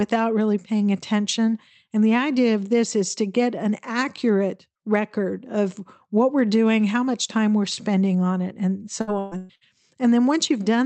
without really paying attention. And the idea of this is to get an accurate record of what we're doing, how much time we're spending on it, and so on. And then once you've done